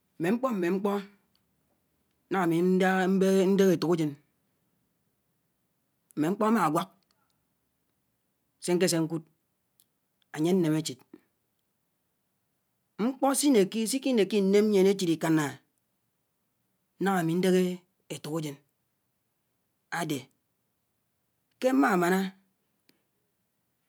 . mme ñkpo mme ñkpọ ñanga and ndẽhẽ etokajen mme ñkpọ ama añwák se ñke sẹ akúd anye añemechid-ñkpo sékiñeke iném ñyien echid ikaña ñaúga ami ñdche etok ajen ade: ke mma máná